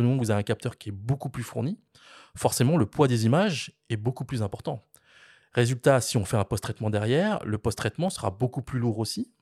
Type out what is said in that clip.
du moment où vous avez un capteur qui est beaucoup plus fourni, forcément, le poids des images est beaucoup plus important. Résultat, si on fait un post-traitement derrière, le post-traitement sera beaucoup plus lourd aussi.